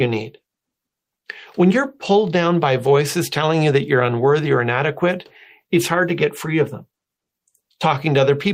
you need. When you're pulled down by voices telling you that you're unworthy or inadequate, it's hard to get free of them. Talking to other people